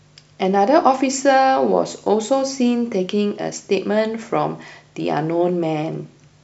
another officer was also seen taking a statement from the unknown man